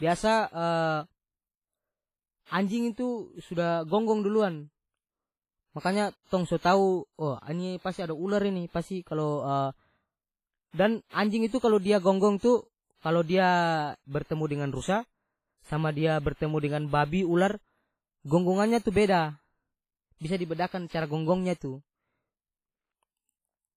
biasa anjing tu sudah gonggong duluan makanya tong so tau uwa ini pasti ada ular ini pasti kalo dan anjing itu kalo dia gonggong tu kalo dia bertemu dengan rusa sama dia bertemu dengan babi ular gonggongannya tu beda bisa dibedakan cara gonggongnya tu.